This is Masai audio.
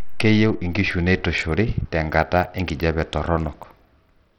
keyieu inkishu neitushuri tenkata enkijape toronok